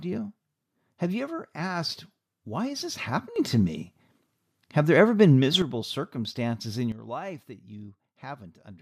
you? Have you ever asked, why is this happening to me? Have there ever been miserable circumstances in your life that you haven't